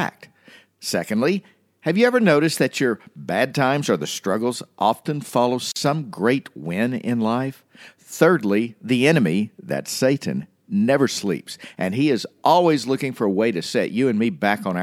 fact. Secondly, have you ever noticed that your bad times or the struggles often follow some great win in life? Thirdly, the enemy, that's Satan, never sleeps, and he is always looking for a way to set you and me back on our